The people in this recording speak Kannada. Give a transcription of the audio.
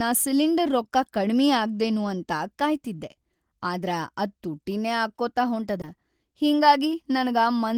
ನಾ ಸಿಲಿಂಡರ್‌ ರೊಕ್ಕಾ ಕಡಿಮಿ ಆಗ್ದೇನೂ ಅಂತ ಕಾಯ್ತಿದ್ದೆ‌ ಆದ್ರ ಅದ್ ತುಟ್ಟಿನೇ ಆಗ್ಕೋತ ಹೊಂಟದ, ಹಿಂಗಾಗಿ ನನಗ